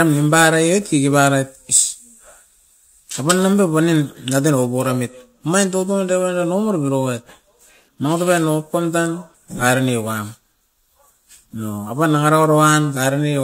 nimparaiet kiki paraiet. Apan namba puanin natin o puara mit, omain tutoun deuara momoro mirowet, mamato pen o pen tan naira niopam. Nao apan dakarao rovan taironi